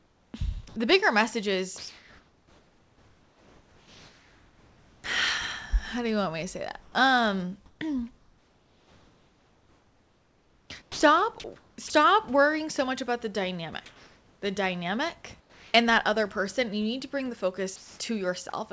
the bigger message is how do you want me to say that? Um stop stop worrying so much about the dynamic. The dynamic and that other person. You need to bring the focus to yourself